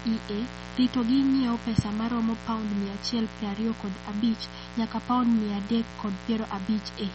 ritogi ng’iewo pesa ma romo £125 nyaka £350 e